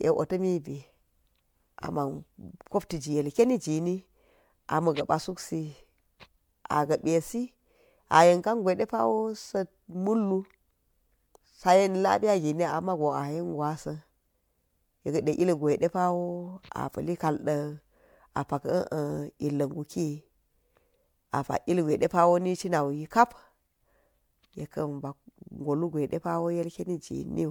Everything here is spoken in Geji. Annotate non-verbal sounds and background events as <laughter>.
yek o ta̱i bi aman kopti ji ilkeni jini ama ga̱pa̱ suksi a ga̱pesi a yen ka̱ngwa̱i ɗe pawo sa̱ mullu, sa̱ yen lapiya̱ gini ammago ayen gwa̱sa̱n, yekde ugwai ɗepawo a̱ pa̱li kalɗa̱ a pa̱la <hesitation> illa̱ gukiyi apa̱k ilgwai ɗepa̱ ni cina wuyi kap yekkan ba̱go lu gwaiɗepa̱ go lu gwa̱i ilkeni gini.